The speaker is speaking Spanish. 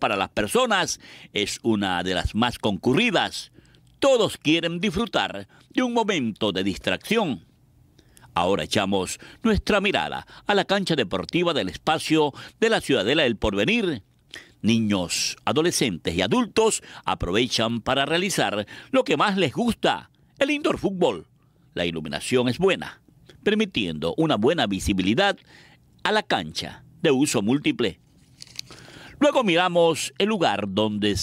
para las personas es una de las más concurridas. Todos quieren disfrutar de un momento de distracción. Ahora echamos nuestra mirada a la cancha deportiva del espacio de la Ciudadela del Porvenir. Niños, adolescentes y adultos aprovechan para realizar lo que más les gusta, el indoor fútbol. La iluminación es buena, permitiendo una buena visibilidad a la cancha de uso múltiple. Luego miramos el lugar donde